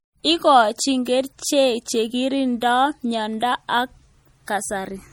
Ikochin kerixhek chekirindoi mnyendo ab kasari.